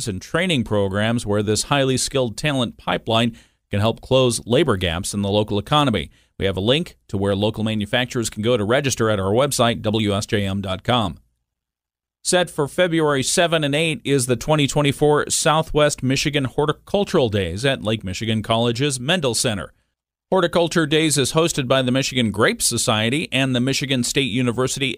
and training programs where this highly skilled talent pipeline can help close labor gaps in the local economy. We have a link to where local manufacturers can go to register at our website, WSJM.com. Set for February 7 and 8 is the 2024 Southwest Michigan Horticultural Days at Lake Michigan College's Mendel Center. Horticulture Days is hosted by the Michigan Grape Society and the Michigan State University